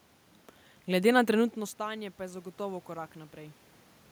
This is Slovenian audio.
Glede na trenutno stanje pa je zagotovo korak naprej.